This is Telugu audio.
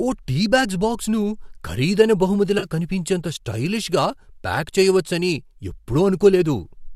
ఓ టీ బాగ్స్ బాక్స్ను ఖరీదైన బహుమతిలా కనిపించేంత స్టైలిష్గా ప్యాక్ చేయవచ్చని ఎప్పుడూ అనుకోలేదు.